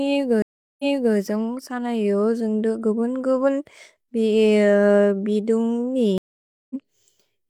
गुजुन्ग् सनयो जुन्ग्दु गुबुन्-गुबुन्। भि बिदुन्ग् नि